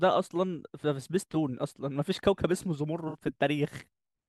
ده اصلا في في سبيس تون اصلا ما فيش كوكب اسمه زمرد في التاريخ